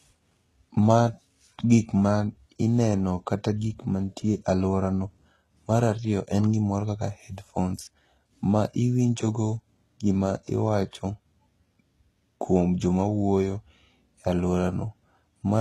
ma gik ma ineno kata gik mantie e alworano. Mar ariyo, en gimoro kaka headphones ma iwinjogo gima iwacho kuom joma wuoyo e alworano. Mar